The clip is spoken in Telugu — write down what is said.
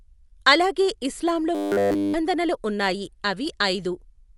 అలాగే ఇస్లాం లో కూడా నిబంధనలు ఉన్నాయి అవి ఐదు.